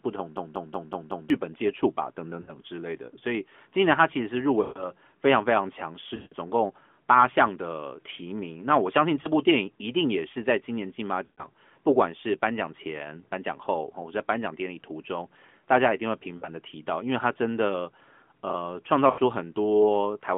不同本接触吧，等等之类的。所以今年他其实是入围非常非常强势总共八项的提名。那我相信这部电影一定也是在今年金马奖，不管是颁奖前、颁奖后，我在颁奖典礼途中，大家一定会频的提到，因为它真的呃创造出很多台